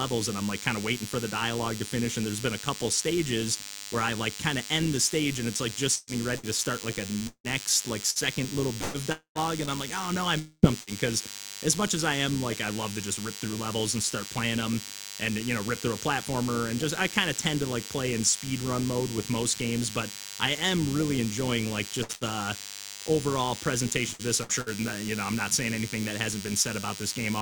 levels and I'm like kind of waiting for the dialogue to finish. And there's been a couple stages where I like kind of end the stage and it's like just getting ready to start like a next, like second little bit of dialogue. And I'm like, oh no, I something. Cause as much as I am like, I love to just rip through levels and start playing them and, you know, rip through a platformer and just, I kind of tend to like play in speed run mode with most games, but I am really enjoying like just the, overall presentation of this, I'm sure that, you know, I'm not saying anything that hasn't been said about this game